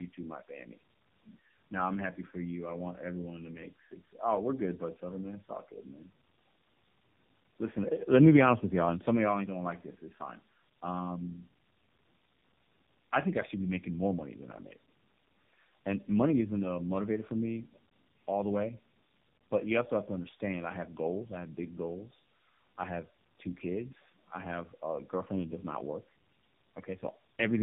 you two might ban me. Now I'm happy for you. I want everyone to make six. Oh, we're good, Bud Soda, man. It's all good, man. Listen, eh, let me be honest with y'all, and some of y'all ain't gonna like this. It's fine. Um, I think I should be making more money than I make. And money isn't a motivator for me all the way, but you also have to understand I have goals. I have big goals I have two kids. I have a girlfriend that does not work. Okay. So everything